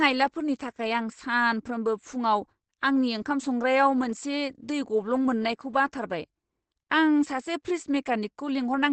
आइलाफोरनि थाखाय आं सानफ्रोमबो फुंआव आंनि ओंखाम संग्रायाव मोनसे दै गब्लं मोननायखौ बाथारबाय! आं सासे फ्रिज मेकानिकखौ लिंहरनांसिगोन!